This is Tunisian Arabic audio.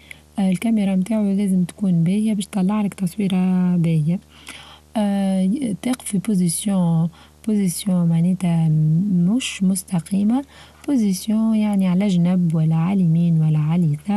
الكاميرا متاعو لازم تكون باهية باش تطلعلك تصويرة باهية، آآ تقف في بوسيزيو-بوسيزيو معناتها مش مستقيمة بوسيزيو يعني على جنب ولا عاليمين ولا عاليسار